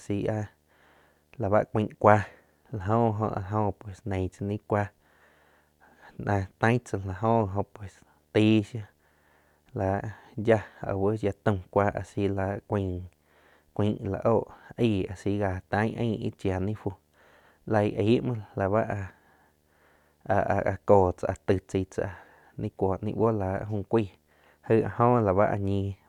si la báh cuaig cuáh la jo oh a jóh jo pues neigh tzá ni cuáh na taig tzá la jóh jo pues taig shiu láh yiáh au yia taum cuah a si láh cuain, cuain la óh aig asi taig ainn ih chia ni fuh laig aig uo la báh áh-áh kó tzáh taig chai tzá ni cuo ni buoh láh fu cuaig aig la jo la bá ah ñi